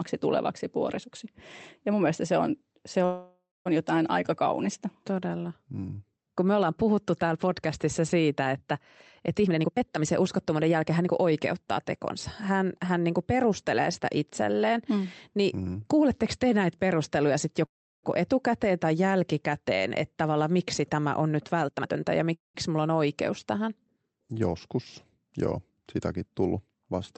tulevaksi puolisoksi. Ja mun mielestä se on se on jotain aika kaunista. Todella. Mm. Kun me ollaan puhuttu täällä podcastissa siitä, että, että ihminen niin pettämisen uskottomuuden jälkeen hän niin oikeuttaa tekonsa. Hän, hän niin perustelee sitä itselleen. Mm. Niin mm. kuuletteko te näitä perusteluja sitten joko etukäteen tai jälkikäteen, että tavallaan miksi tämä on nyt välttämätöntä ja miksi mulla on oikeus tähän? Joskus, joo. Sitäkin tullut vastaan